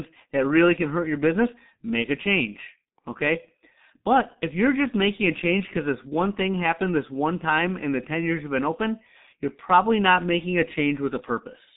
that really can hurt your business, make a change, okay? But if you're just making a change because this one thing happened this one time in the 10 years you've been open, you're probably not making a change with a purpose.